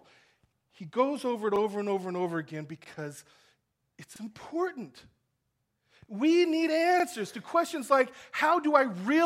He goes over it over and over and over again because it's important. We need answers to questions like how do I really